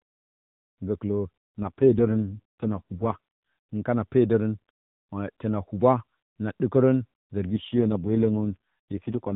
gəkɨn, hyeɗə, hyeɗə hyeɗə hyeɗə kat, gəkɨə na pee dərən təna huba, hin kana peedərə, təna huba na ɗɨkərən zərgi she na bwe lərən hye fitə-kwana